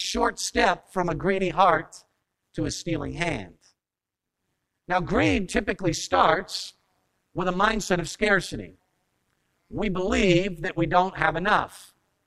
short step from a greedy heart to a stealing hand. Now, greed typically starts with a mindset of scarcity. We believe that we don't have enough.